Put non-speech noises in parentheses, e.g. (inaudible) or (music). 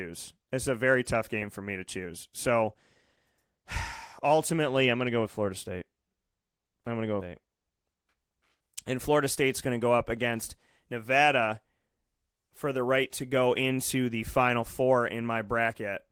choose. It's a very tough game for me to choose. So (sighs) ultimately, I'm going to go with Florida State. I'm going to go with State. And Florida State's going to go up against Nevada for the right to go into the final four in my bracket.